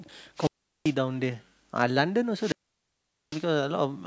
down there ah London also because a lot of